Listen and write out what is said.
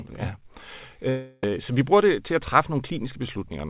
Okay. Ja. Øh, så vi bruger det til at træffe nogle kliniske beslutninger,